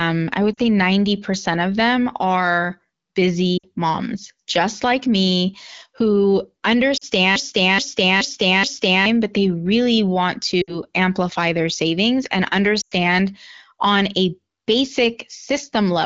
um, I would say 90% of them are busy moms just like me who understand time, but they really want to amplify their savings and understand on a basic system